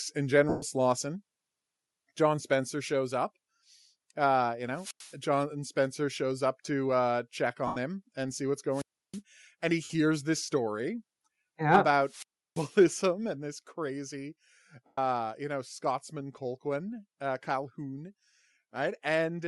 and General Slauson. John Spencer shows up. Uh, you John Spencer shows up to uh, check on him and see what's going And he hears this story yeah. about cannibalism and this crazy, uh, you know, Scotsman Colquhoun, uh, Calhoun, right? And